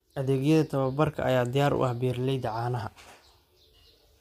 Adeegyada tababarka ayaa diyaar u ah beeralayda caanaha.